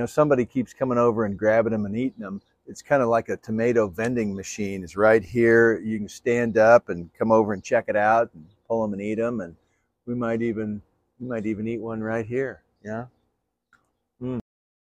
know, somebody keeps coming over and grabbing them and eating them. It's kind of like a tomato vending machine. It's right here. You can stand up and come over and check it out and pull them and eat them. And we might even, we might even eat one right here. Yeah. Mmm,